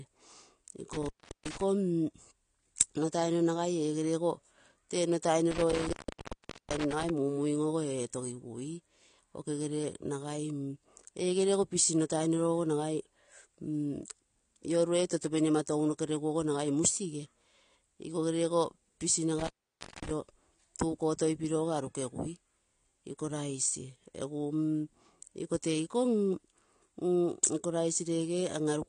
Ikogo terkomm nno tai rioroo nagai egere ogo mumuing ogo etogigui. Okegere nagail egere ogo pisi nnotai noro ragui ioruno ee. Saucepan ama tounoke reguogo nagai musigee, iko gere pisi ragai nagai tuu kotoi teiko mmm iko rice nerege an